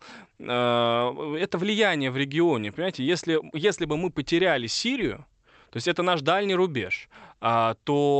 Э, это влияние в регионе, понимаете, если, если бы мы потеряли Сирию, то есть это наш дальний рубеж, а, то